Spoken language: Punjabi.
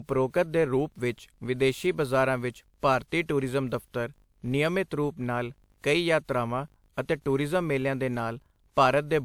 ਉਪਰੋਕਤ ਦੇ ਰੂਪ ਵਿੱਚ ਵਿਦੇਸ਼ੀ ਬਜ਼ਾਰਾਂ ਵਿੱਚ ਭਾਰਤੀ ਟੂਰਿਜ਼ਮ ਦਫ਼ਤਰ ਨਿਯਮਤ ਰੂਪ ਨਾਲ ਕਈ ਯਾਤਰਾਵਾਂ ਅਤੇ ਟੂਰਿਜ਼ਮ ਮੇਲਿਆਂ ਦੇ ਨਾਲ ਭਾਰਤ ਦੇ